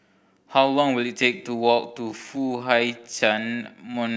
how long will it take to walk to Foo Hai Ch'an